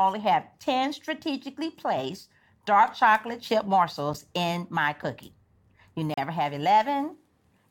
only have 10 strategically placed dark chocolate chip morsels in my cookie. You never have 11,